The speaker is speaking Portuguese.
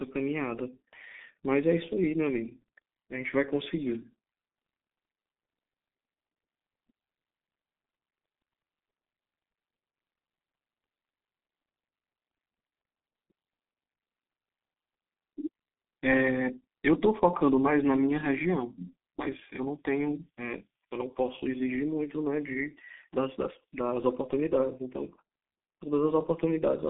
caminhada. Mas é isso aí, meu amigo. A gente vai conseguir. É, eu estou focando mais na minha região, mas eu não tenho, é, eu não posso exigir muito, né, de, das, das, das oportunidades. Então, todas as oportunidades eu